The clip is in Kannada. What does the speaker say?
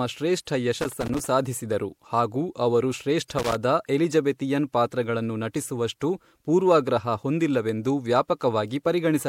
ಶ್ರೇಷ್ಠ ಯಶಸ್ಸನ್ನು ಸಾಧಿಸಿದರು ಹಾಗೂ ಅವರು ಶ್ರೇಷ್ಠವಾದ ಎಲಿಝಬೆತಿಯನ್ ಪಾತ್ರಗಳನ್ನು ನಟಿಸುವಷ್ಟು ಪೂರ್ವಾಗ್ರಹ ಹೊಂದಿಲ್ಲವೆಂದು ವ್ಯಾಪಕವಾಗಿ